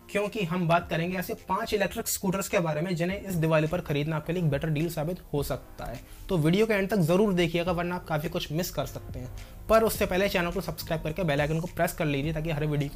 क्योंकि हम बात करेंगे ऐसे पांच इलेक्ट्रिक स्कूटर्स के बारे में जिन्हें इस दिवाली पर खरीदना आपके लिए एक बेटर डील साबित हो सकता है तो वीडियो के एंड तक जरूर देखिएगा वरना आप काफ़ी कुछ मिस कर सकते हैं पर उससे पहले चैनल को सब्सक्राइब करके बेलाइकन को प्रेस कर लीजिए ताकि हर वीडियो को